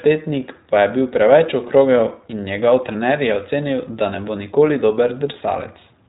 pa je bil preveč okrogel in njegov trener je ocenil, da ne bo nikoli dober drsalec.